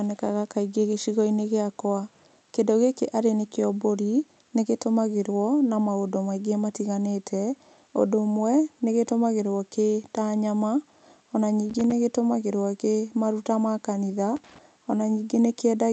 nĩkĩonekaga kaingĩ gĩcigo-inĩ gĩakwa. Kĩndũ gĩkĩ arĩ nĩkio mbũri nĩgĩtũmagĩrwo na maũndũ maingĩ matiganĩte. Ũndũ ũmwe nĩ gĩtũmagĩrwo gĩta nyama, ona ningĩ nĩgĩtũmagĩrwo gĩ maruta ma kanitha, ona ningĩ nĩkĩendagio